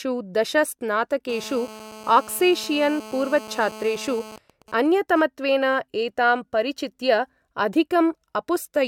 दश स्नातकेषु आक्सेशियन् पूर्वच्छात्रेषु अन्यतमत्वेन एतां प्रचित्य अधिकम् अपुस्तयत्